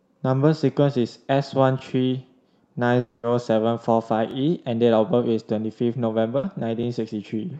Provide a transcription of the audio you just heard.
number sequence is S one three nine zero seven four five E and date of birth is twenty fifth November nineteen sixty three